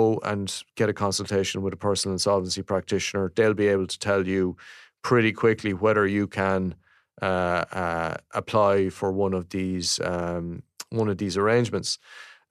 and get a consultation with a personal insolvency practitioner. They'll be able to tell you pretty quickly whether you can uh, uh, apply for one of these um, one of these arrangements.